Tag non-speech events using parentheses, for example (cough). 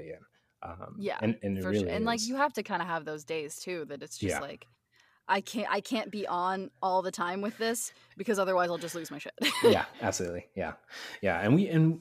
way in. Um, yeah, and, and really sure. and like you have to kind of have those days too that it's just yeah. like I can't I can't be on all the time with this because otherwise I'll just lose my shit. yeah, (laughs) absolutely. Yeah. Yeah, and we and